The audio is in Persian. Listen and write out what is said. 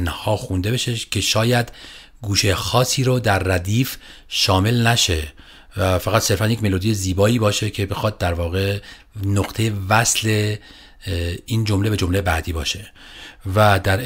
ها خونده بشه که شاید گوشه خاصی رو در ردیف شامل نشه فقط صرفا یک ملودی زیبایی باشه که بخواد در واقع نقطه وصل این جمله به جمله بعدی باشه و در